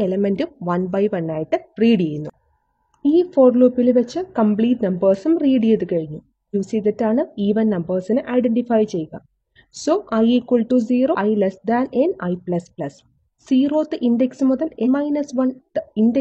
എലമെൻറ്റും one by one ആയിട്ട് read ചെയ്യുന്നു ഈ ഫോർ ലൂപ്പിൽ വെച്ച് കംപ്ലീറ്റ് നമ്പേഴ്സും റീഡ് ചെയ്ത് കഴിഞ്ഞു യൂസ് ചെയ്തിട്ടാണ് ഈവൻ നമ്പേഴ്സിനെ ഐഡൻറ്റിഫൈ ചെയ്യുക so I equal to zero I less than N I plus plus zeroth index മുതൽ മൈനസ് വൺ